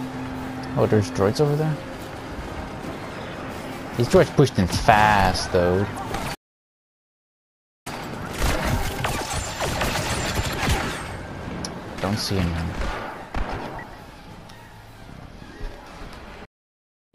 Oh, there's droids over there? These droids pushed in fast, though. Don't see him